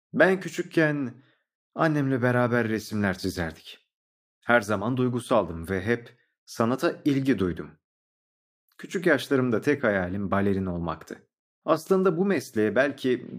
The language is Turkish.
Ben küçükken annemle beraber resimler çizerdik. Her zaman duygusaldım ve hep sanata ilgi duydum. Küçük yaşlarımda tek hayalim balerin olmaktı. Aslında bu mesleğe belki